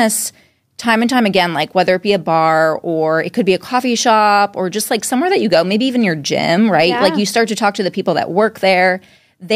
this time and time again like whether it be a bar or it could be a coffee shop or just like somewhere that you go maybe even your gym right yeah. like you start to talk to the people that work there they